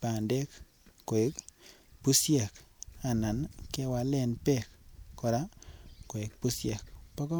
bandek koik bushek anan ii kewalen beek koraa koik bushek. Bo